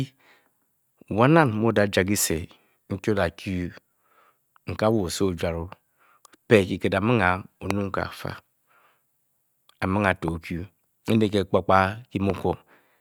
Wan nnan mu odaja kyisenkyi odakyu a wo osowo o|jwane o-pii kyikit, a-ming a o-nung ke kafa, a-ming a to o-kyu Ene nke kpakpa kyn|ma ko